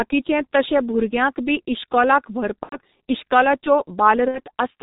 बाकीचे तशे भुरग्यांक बी इश्कोलाक व्हरपाक, इश्कोलाच्यो बालरथ आसतात.